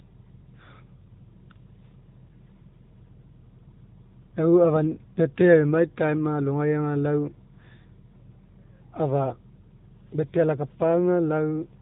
lau efau birthday agemai time alogai aga lau afa birthday alakapa aga lau